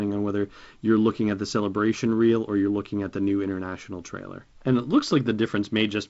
on whether you're looking at the celebration reel or you're looking at the new international trailer. And it looks like the difference may just